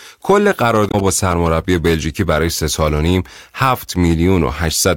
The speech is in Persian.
کل قرارداد با سرمربی بلژیکی برای سه سال و نیم 7 میلیون و